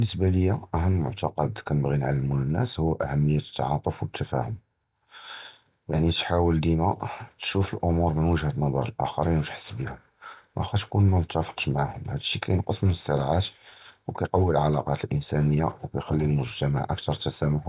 בְּנְסְבַּא לִיָא אַהַמּ מֻעְתַקַד כִּנְבְּגִי נְעַלְּמוּ לַנָּאס הוּוּ אַחַמִּיַּאת הַתַּעְטּוּף וְהַתִּפְהּוּם, יַעְנִי תְּחַاوַּל דִּימָא, תִּשּׁוּף הַאוּמוּר מִן וּגְ'הַת נָזַר דִיָּאל אֶל-אַחְרִין וְתַּחְס בְּהּוּם, וְלָקִין תִּקוּן מַמְתַפְּקִיש מַעַהוּם, הַדָּא שִׁי כִּיַּנְקַּס מִן אֶל-סִרָאּעַאת וְכִיַּקְוִי אֶל-עֲלָאקָּאת הָאִנְסָאנִיָּה וְכִיַּחְלִי הַמֻּגְתְמַע אַקְּתַר תְּסַאמַּח